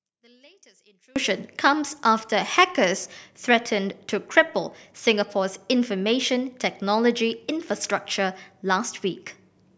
the latest intrusion comes after hackers threatened to cripple Singapore's information technology infrastructure last week